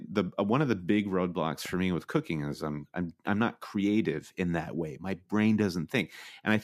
the uh, one of the big roadblocks for me with cooking is I'm I'm I'm not creative in that way. My brain doesn't think. And I